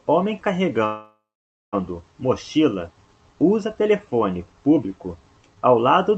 homem carregando mochila usa telefone público ao lado